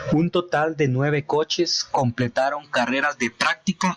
Un total de nueve coches completaron carreras de práctica